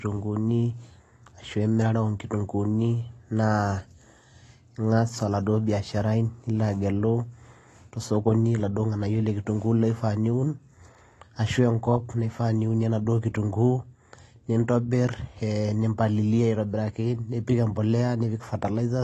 imirataa ooo nkitunguni naa ingas oladuoo biasharai olo osokonii nigeluu irnganayio sidaini ooifaa niun ashua enkop niunie enaduoo kitunguu nintobir nimbalia aitobirakii nipik mbolea fertiliser